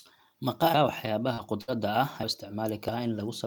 Maqaarka waxyaabaha khudradda ah loo isticmaali karaa in lagu